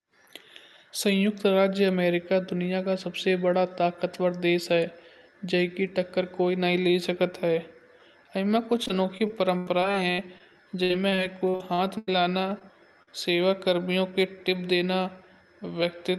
संयुक्त राज्य अमेरिका दुनिया का सबसे बड़ा ताकतवर देश है। जय की टक्कर कोई नहीं ले सकता है। वहां में कुछ अनोखे परंपराएं हैं। जय में एको हाथ मिलाना, सेवा कर्मियों की टिप देना, व्यक्तित्व